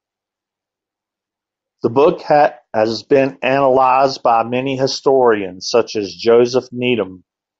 The book has been analyzed by many historians, such as Joseph Needham.